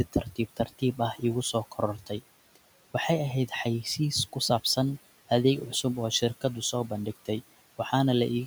tartiib tartiib ah iigu soo korortay. Waxay ahayd xayaysiis ku saabsan adeeg cusub oo shirkaddu soo bandhigtay, waxaana la iga